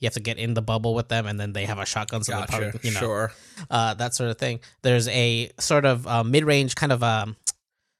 You have to get in the bubble with them, and then they have a shotgun, so gotcha. they probably, you know, sure. uh, that sort of thing. There's a sort of um, mid range kind of. Um,